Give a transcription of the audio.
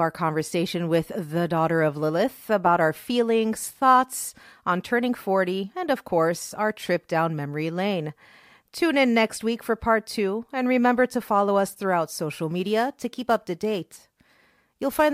our conversation with the daughter of Lilith about our feelings, thoughts on turning 40, and of course, our trip down memory lane. Tune in next week for part two, and remember to follow us throughout social media to keep up to date. You'll find